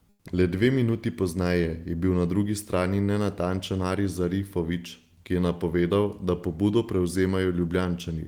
Le dve minuti pozneje je bil na drugi strani nenatančen Aris Zarifović, ki je napovedal, da pobudo prevzemajo Ljubljančani.